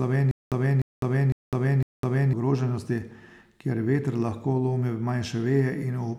Sloveniji ogroženosti, kjer veter lahko lomi manjše veje in